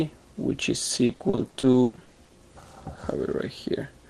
which is equal to, have it right here,